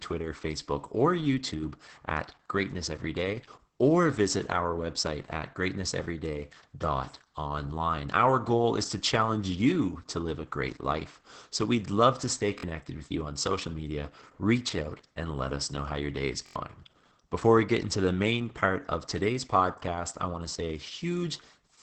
Twitter, Facebook, or YouTube at Greatness Everyday, or visit our website at greatnesseveryday.online. Our goal is to challenge you to live a great life. So we'd love to stay connected with you on social media. Reach out and let us know how your day is going. Before we get into the main part of today's podcast, I want to say a huge